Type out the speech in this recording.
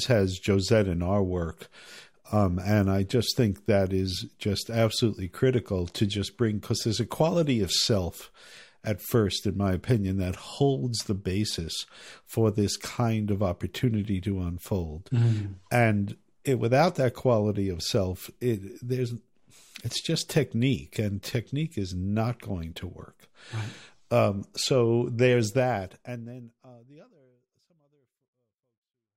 has Josette in our work. Um, and I just think that is just absolutely critical to just bring because there's a quality of self at first, in my opinion, that holds the basis for this kind of opportunity to unfold. Mm. And it, without that quality of self, it there's it's just technique, and technique is not going to work. Right. Um, so there's that, and then uh, the other some other f- uh, folks who